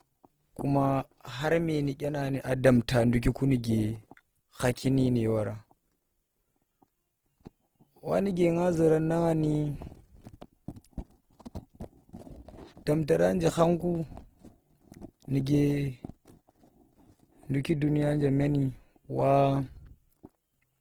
kuma har meni dyin kuma lenda yenda a damta nduku nuke khakin dyine wora wanu ge nga zuran na nga ni damtara nje khang ku nuke duk duniya nje meni waaa.